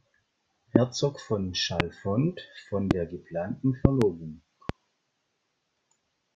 Herzog von Chalfont, von der geplanten Verlobung.